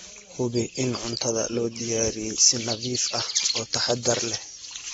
Hubi in cuntada loo diyaariyey si nadiif ah oo taxadar leh.